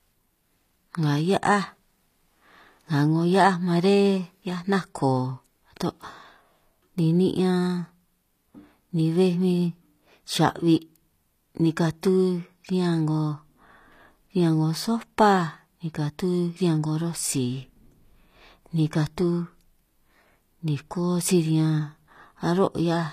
Nga hia'aj nga 'ngo hia'aj mare hia'aj nako to' ni ni'ñan ni béj bin xa'bi', ni katu riñan 'ngo riñan 'ngo sopa ni katu riñan 'ngo rosi, ni katu niko si riñan aró' hia'aj